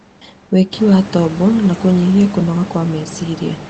wĩki wa tombo na kũnyihia kũnoga kwa meciria.